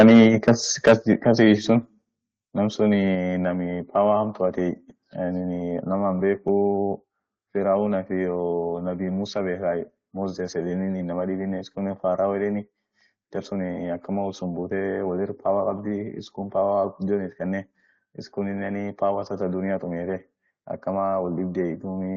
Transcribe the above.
taa waariat taa sirbati amine kaa ada won gan faa akana woi midasenu lila sirbenu dum tadibin amine dini ishianin wolkas jirti kiriston inum jirti isiami inum jirti kaa dini dibi kabdine inum jirt kaa lawon